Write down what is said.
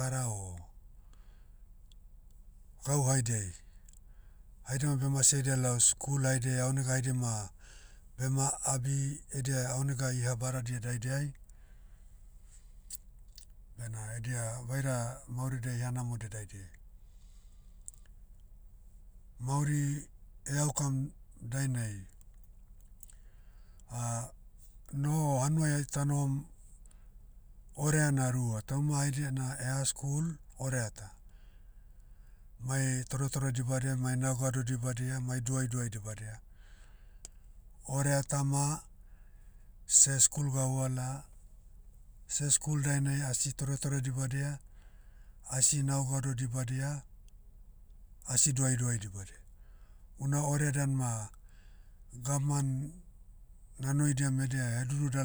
kara o, gau haidiai. Haida ma bema siaidia lao skul haidiai aonega haidia ma, bema abi edia aonega iha badadia daidiai, bena edia vaira mauridia ihanamodia daidiai. Mauri eaukam dainai, noho hanuai ai tanohom, orea na rua. Tauma haidia na eha skul, orea ta. Mai toretore dibadia mai nao gado dibadia mai duaiduai dibadia. Orea ta ma, seh skul gahuala. Seh skul dainai asi toretore dibadia, asi nao gado dibadia, asi duaiduai dibadia. Una orea dan ma, gavman, nanoidiam edia heduru